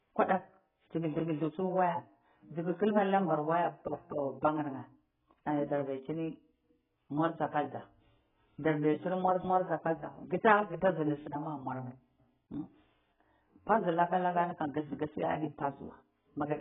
kwadak suku thlusi waya tsukur kilbar numbar y waya banqurye an dar baisini muarakassa. Kusa kidisini snam a muarye pasi laka baka ni adi pasiwa